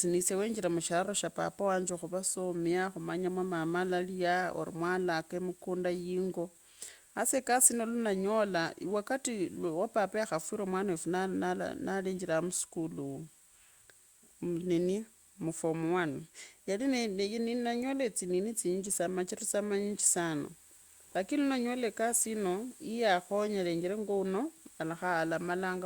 niisye wanjira mushilaro sha papa khusomia, khumanya mwa mama alaliya ori mwalako mukunda yingoo hasa ekasi yino mwananyola, wkati ya papa ya khafwira mwanawefu nala nalenjiraa muskulu ni nini mu form one yalinende nali nanyota tsinini tsi nyinji sana macharitso manyinji sana lakini iwananyola ekasi yino. yiiyakhonya lenjera. ngwao nakholanga almmalanga